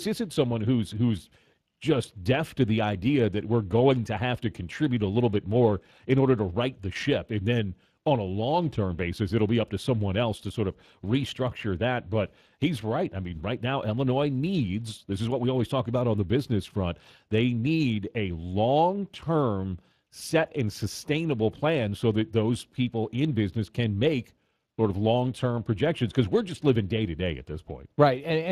isn't someone who's who's just deaf to the idea that we're going to have to contribute a little bit more in order to right the ship and then on a long term basis, it'll be up to someone else to sort of restructure that. But he's right. I mean, right now, Illinois needs this is what we always talk about on the business front they need a long term set and sustainable plan so that those people in business can make sort of long term projections because we're just living day to day at this point. Right. And,